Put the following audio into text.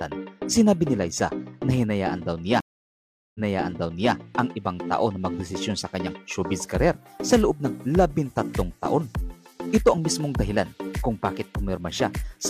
sinabi ni Liza na hinayaan daw niya ang ibang tao na magdesisyon sa kanyang showbiz career sa loob ng labintatlong taon ito ang mismong dahilan kung bakit pumirma siya sa